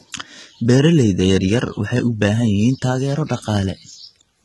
Beeralayda yaryar waxay u baahan yihiin taageero dhaqaale.